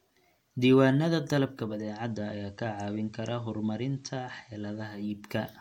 Diiwaanada dalabka badeecada ayaa kaa caawin kara horumarinta xeeladaha iibka.